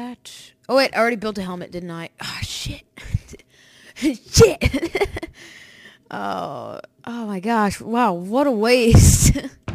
that. Oh, wait, I already built a helmet, didn't I? Oh, shit. shit. oh, oh my gosh. Wow, what a waste.